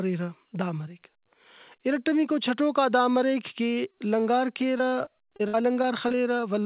مریرہ دا مریک۔ اِرٹمیکو چھٹوکا دا مریک کہ لنگار کیرہ اِرا لنگار خلیرہ ولا